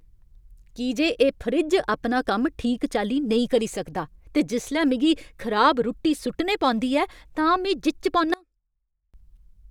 की जे एह् फ्रिज अपना कम्म ठीक चाल्ली नेईं करी सकदा ते जिसलै मिगी खराब रुट्टी सु'ट्टने पौंदी ऐ तां में जिच्च पौन्नां !